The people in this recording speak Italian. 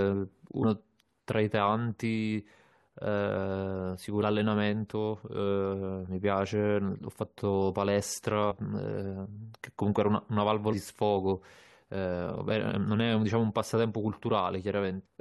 uno tra i tanti, eh, sicuramente l'allenamento, eh, mi piace. Ho fatto palestra, eh, che comunque era una, una valvola di sfogo eh, ovvero, non è un diciamo, un passatempo culturale, chiaramente,